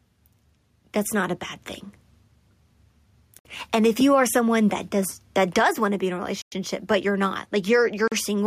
that's not a bad thing and if you are someone that does that does want to be in a relationship but you're not like you're you're single